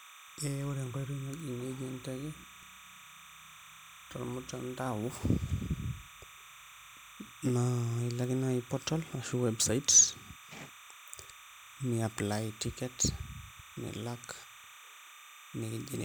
Ee ore enkoitoi najingieki enteke tormutandao naa iloake nai portal ashu website niapply ticket , nilak nigenerate